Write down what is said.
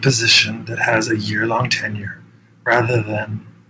position that has a year-long tenure, rather than